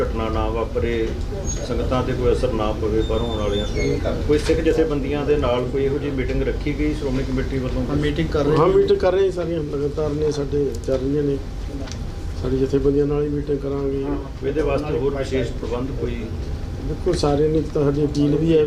ਘਟਨਾ ਨਾ ਵਾਪਰੇ ਸੰਗਤਾਂ ਤੇ ਕੋਈ ਅਸਰ ਨਾ ਪਵੇ ਪਰ ਹੋਣ ਵਾਲਿਆਂ ਤੇ ਕੋਈ ਸਿੱਖ ਜਥੇਬੰਦੀਆਂ ਦੇ ਨਾਲ ਕੋਈ ਇਹੋ ਜੀ ਮੀਟਿੰਗ ਰੱਖੀ ਗਈ ਸ਼੍ਰੋਮਣੀ ਕਮੇਟੀ ਵੱਲੋਂ ਮੀਟਿੰਗ ਕਰ ਰਹੇ ਹਾਂ ਮੀਟਿੰਗ ਕਰ ਰਹੇ ਸਾਰੀਆਂ ਲਗਾਤਾਰ ਨੇ ਸਾਡੇ ਚੱਲ ਰਹੀਆਂ ਨੇ ਸਾਡੀ ਜਥੇਬੰਦੀਆਂ ਨਾਲ ਹੀ ਮੀਟਿੰਗ ਕਰਾਂਗੇ ਇਹਦੇ ਵਾਸਤੇ ਹੋਰ ਵਿਸ਼ੇਸ਼ ਪ੍ਰਬੰਧ ਕੋਈ ਦੇਖੋ ਸਾਰੇ ਨੇ ਤੁਹਾਡੀ ਅਪੀਲ ਵੀ ਹੈ